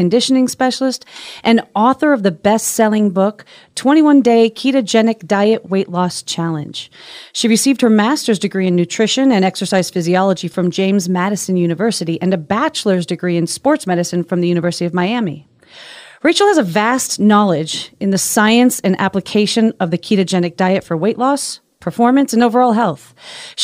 conditioning specialist, and author of the best selling book, 21 Day Ketogenic Diet Weight Loss Challenge. She received her master's degree in nutrition and exercise physiology from James Madison University and a bachelor's degree in sports medicine from the University of Miami. Rachel has a vast knowledge in the science and application of the ketogenic diet for weight loss, performance, and overall health. She